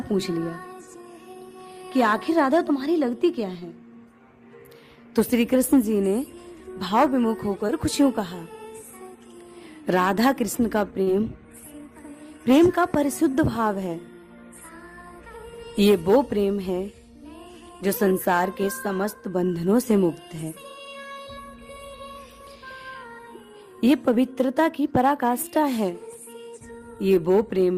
पूछ लिया कि आखिर राधा तुम्हारी लगती क्या है तो श्री कृष्ण जी ने भाव विमुख होकर कुछ यूं कहा राधा कृष्ण का प्रेम प्रेम का परिशुद्ध भाव है ये वो प्रेम है जो संसार के समस्त बंधनों से मुक्त है ये पवित्रता की पराकाष्ठा है ये वो प्रेम